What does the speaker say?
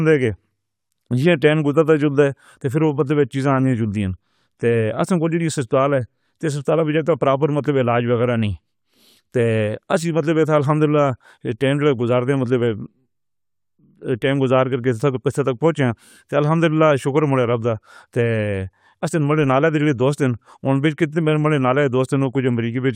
آنی ہیں۔ ان سارے علاقے